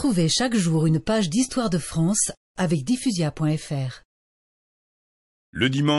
Retrouvez chaque jour une page d'histoire de France avec diffusia.fr. Le dimanche